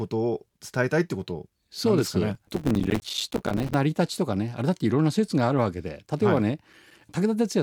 とを伝えたいってことそうですね特に歴史とかね成り立ちとかねあれだっていろんな説があるわけで例えばね、はい、武田鉄矢